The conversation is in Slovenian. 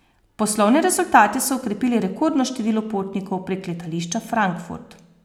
Poslovne rezultate so okrepili rekordno število potnikov prek letališča Frankfurt.